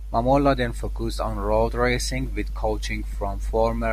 Mamola then focused on road racing with coaching from former